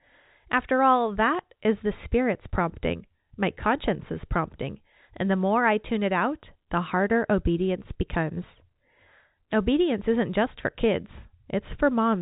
After all, that is the spirit's prompting, my conscience's prompting, and the more I tune it out, the harder obedience becomes. Obedience isn't just for kids, it's for moms